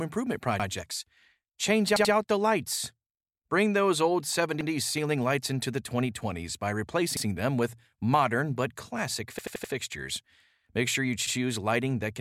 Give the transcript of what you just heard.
improvement projects. Change out the lights. Bring those old 70s ceiling lights into the 2020s by replacing them with modern but classic fixtures. Make sure you choose lighting that can